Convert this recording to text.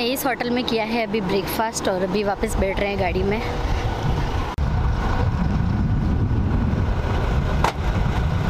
इस होटल में किया है अभी ब्रेकफास्ट और अभी वापस बैठ रहे हैं गाड़ी में